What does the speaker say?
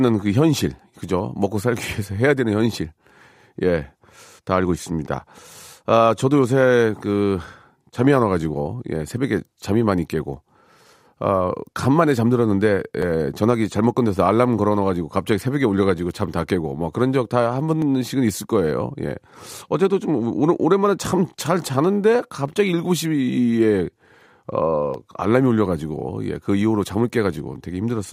되는 그 현실, 그죠? 먹고 살기 위해서 해야 되는 현실, 예, 다 알고 있습니다. 아, 저도 요새 그 잠이 안 와가지고 예, 새벽에 잠이 많이 깨고 어, 간만에 잠들었는데 예, 전화기 잘못 건드려서 알람 걸어놔가지고 갑자기 새벽에 울려가지고잠 다 깨고 뭐 그런 적 다 한 번씩은 있을 거예요. 예. 어제도 좀 오래, 오랜만에 참 잘 자는데 갑자기 7시에 어, 알람이 울려가지고 예, 그 이후로 잠을 깨가지고 되게 힘들었었는데